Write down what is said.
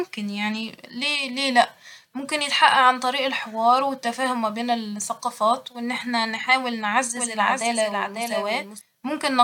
ممكن ، يعني ليه ليه لأ ؟! ممكن يتحقق عن طريق الحوار والتفاهم ما بين الثقافات وإن احنا نحاول نعزز العدالة والمساواة ، ممكن